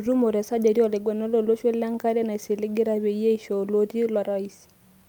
Etutumote esajati oolaigunak loloshon le nkare naisiligita peyie eisho olotii lorais.